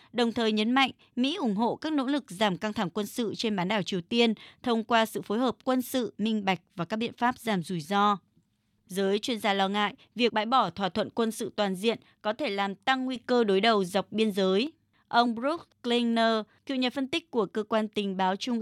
đồng thời nhấn mạnh Mỹ ủng hộ các nỗ lực giảm căng thẳng quân sự trên bán đảo Triều Tiên thông qua sự phối hợp quân sự minh bạch và các biện pháp giảm rủi ro. Giới chuyên gia lo ngại việc bãi bỏ thỏa thuận quân sự toàn diện có thể làm tăng nguy cơ đối đầu dọc biên giới. Ông Brooke Klingner, cựu nhà phân tích của cơ quan tình báo Trung